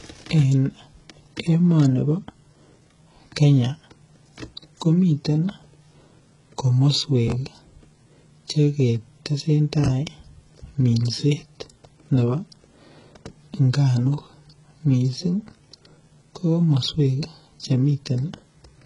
En emonibo Kenya komiten komoswek che ketesen tai minset nebo inganuk, mising ko komoswek chemiten